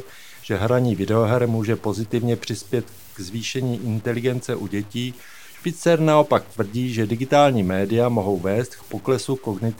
že hraní videoher může pozitivně přispět k zvýšení inteligence u dětí, Spitzer naopak tvrdí, že digitální média mohou vést k poklesu kognitivních